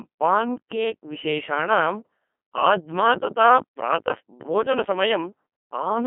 pancake विशेषाणां आध्मातता प्रातःभोजनसमयम्